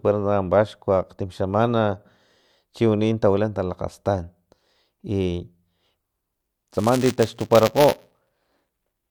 paxkua akgtim xamana chiwanin tawila talakgastan i tsama titaxtuparakgo